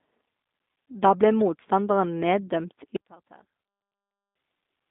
Da ble motstanderen neddømt i parterre.